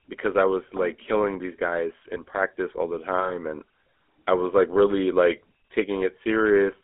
because I was mm-hmm. like killing these guys in practice all the time and I was like really like taking it serious